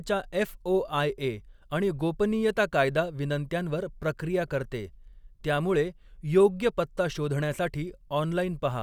FOIA. आणि गोपनीयता कायदा विनंत्यांवर प्रक्रिया करते, त्यामुळे योग्य पत्ता शोधण्यासाठी ऑनलाइन पहा.